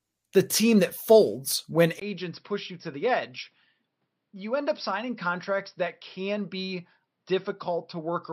the team that folds when agents push you to the edge, you end up signing contracts that can be difficult to work